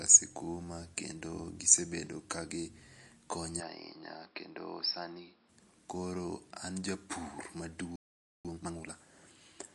sikuma kendo gisebedoga kagi konya ahinya kendo sani koro an japur maduong' mangu'la